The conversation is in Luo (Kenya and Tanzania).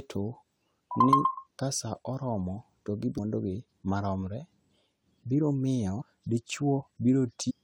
ni ka sa oromo to gibiro mwandugi maromore, biro miyo dichwo biro tiyo